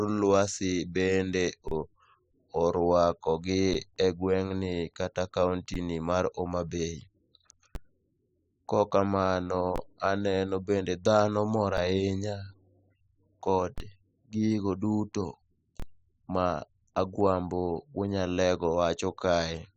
lwasi bende orwakogi e gweng'ni kata kaontini mar Homabay, kokamano aneno bende dhano mor ahinya kod gigo duto ma Agwambo Wuonyalego wacho kae,